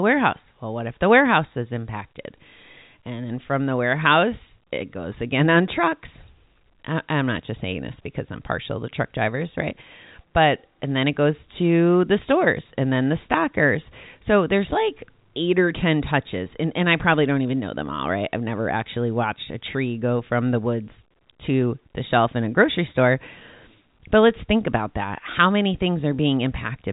warehouse. Well, what if the warehouse is impacted? And then from the warehouse, it goes again on trucks. I'm not just saying this because I'm partial to truck drivers, right? But and then it goes to the stores and then the stockers. So there's like eight or ten touches and, and I probably don't even know them all, right? I've never actually watched a tree go from the woods to the shelf in a grocery store. But let's think about that. How many things are being impacted